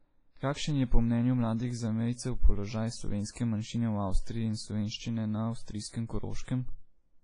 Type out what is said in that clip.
Kakšen je po mnenju mladih zamejcev položaj slovenske manjšine v Avstriji in slovenščine na avstrijskem Koroškem?